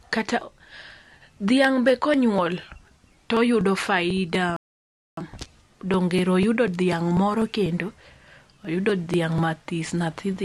Kata dhiang' be ka onyuol, to oyudo faida, dong ero oyudo dhiang' moro kendo. Oyudo dhiang' matis, nyathi dhiang'.